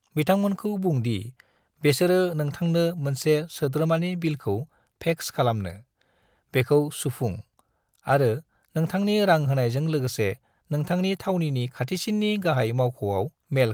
बिथांमोनखौ बुं दि बेसोरो नोंथांनो मोनसे सोद्रोमानि बिलाइखौ फैक्स खालामनो, बेखौ सुफुं, आरो नोंथांनि रां होनायजों लोगोसे नोथांनि थावनिनि खाथिसिननि गाहाय मावख'आव मेल